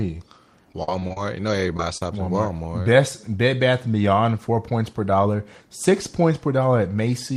Walmart. You know everybody stops at Walmart. Best Bed Bath and Beyond, four points per dollar. Six points per dollar at Macy's.